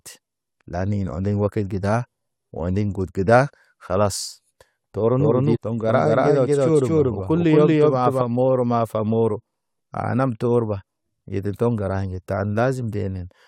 lanin ondiŋ wɔkid gi da, ondiŋ gud ge da kalas. Toronu ke diko Toŋ gəra njeda daw tʃuru mba kulu yɔm te ɓa fa moro fa moro. Aan nam to orba, yede to gəra ŋge ta ndazim ndenen.